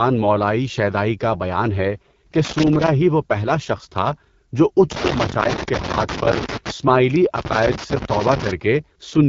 خان مولائی شیدائی کا بیان ہے کہ سومرہ ہی وہ پہلا شخص تھا، جو اُچ کے مشائخ کے ہاتھ پر اسماعیلی عقائد سے توبہ کر کے سُنی